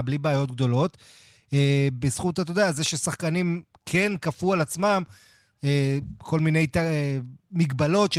בלי בעיות גדולות. אה, בזכות, אתה יודע, זה ששחקנים כן כפו על עצמם אה, כל מיני אה, מגבלות שהם